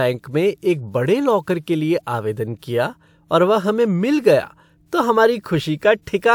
bank में एक बड़े लॉकर के लिए आवेदन किया और वह हमें मिला गया तो हमारी खुशी का ठिकाना